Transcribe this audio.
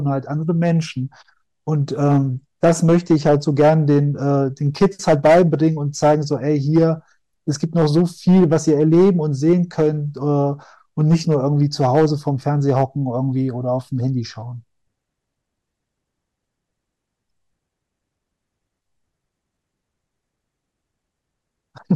halt, andere Menschen. Und ähm, das möchte ich halt so gern den, äh, den Kids halt beibringen und zeigen, so, ey, hier, es gibt noch so viel, was ihr erleben und sehen könnt äh, und nicht nur irgendwie zu Hause vorm Fernseher hocken irgendwie oder auf dem Handy schauen.